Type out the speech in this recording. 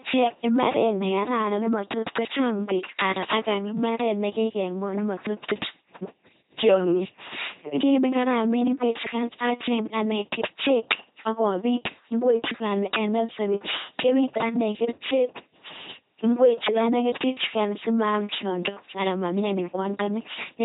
kiacheng' mbaret nekararan nematot kochang' peek , ak imbaret nekikeng'ot nemotot kochut tiong'ik. Kiin kogaramin ing'wechugan acheng' ane kerchek agopiit ingwek chugan en nursery. Kiopiit ane ngwechugan ak kerichek chugan, simaam tiondo ana mamian ing'wondoni. Ye